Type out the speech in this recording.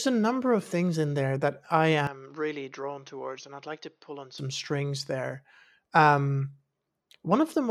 a number of things in there that I am really drawn towards, and I'd like to pull on some strings there. Um, one of them